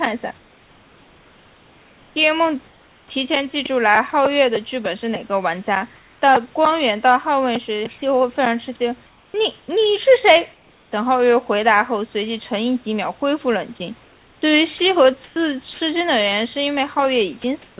看一下。d m 梦提前记住来皓月的剧本是哪个玩家，到光源到皓月时，西侯非常吃惊：“你你是谁？”等皓月回答后，随即沉吟几秒，恢复冷静。至于西河刺吃惊的原因，是因为皓月已经死